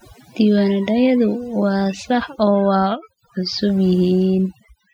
Diiwaanadayadu waa sax oo waa cusub yihiin.